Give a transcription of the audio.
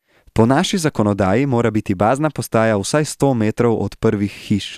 Po naši zakonodaji mora biti bazna postaja vsaj sto metrov od prvih hiš.